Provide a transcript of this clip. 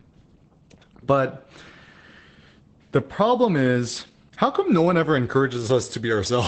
but the problem is how come no one ever encourages us to be ourselves